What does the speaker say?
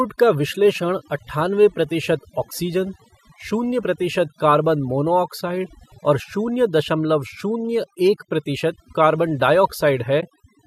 का विश्लेषण अट्ठानवे प्रतिशत ऑक्सीजन, शून्य प्रतिशत कार्बन मोनोऑक्साइड और शून्य दशमलव शून्य एक प्रतिशत कार्बन डाइऑक्साइड है